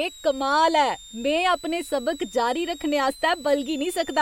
एह् कमाल ऐ! में अपने सबक जारी रक्खने आस्तै बलगी नेईं सकदा।